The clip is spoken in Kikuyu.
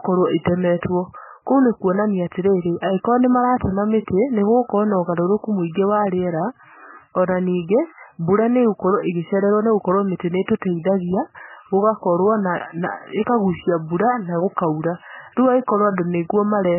ĩtemetwo. Kũu nĩ kuonania atĩrĩrĩ angĩkorwo nĩ maratema mĩtĩ, nĩ gũgũkorwo na ũgarũrũku mũingĩ wa rĩera, ona ningĩ mbura nĩ ĩgũkorwo ĩgĩcererwo nĩ gũkorwo mĩtĩ nĩ ĩtũteithagia gũkorwo, ĩkagucia mbura na gũkaura. Rĩu angĩkorwo nĩguo andũ mareka,